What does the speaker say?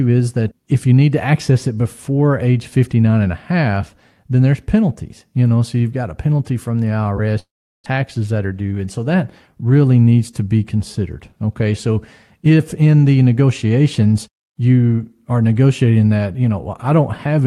is that if you need to access it before age 59 and a half, then there's penalties. You know, so you've got a penalty from the IRS, taxes that are due, and so that really needs to be considered. Okay, so if in the negotiations you are negotiating that, you know, I don't have